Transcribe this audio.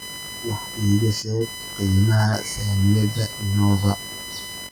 wax iiga sheeg qiimaha saamiyada innova